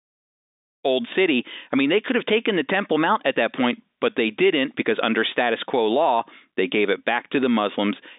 Jerusalem and the Old City, I mean they could have taken the Temple Mount at that point, but they didn't because under status quo law, they gave it back to the Muslims.